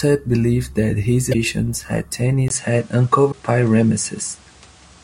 believed that his excavations at Tanis had uncovered Pi-Ramesses.